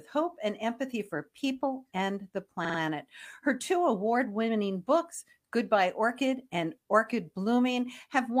hope and empathy for people and the planet. Her two award winning books, Goodbye Orchid and Orchid Blooming have